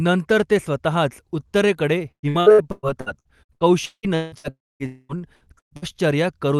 नंतर ते स्वतःच उत्तरेकडे हिमालय पर्वतात कौशिकी नदीच्या तपश्चर्या करू